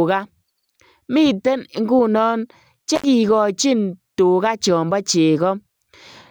tugaa miten ingunon chekikochin tugaa chombo cheko,